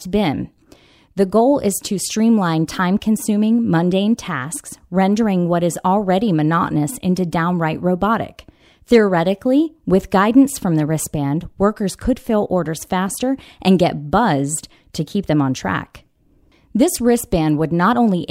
bin. The goal is to streamline time consuming, mundane tasks, rendering what is already monotonous into downright robotic. Theoretically, with guidance from the wristband, workers could fill orders faster and get buzzed to keep them on track. This wristband would not only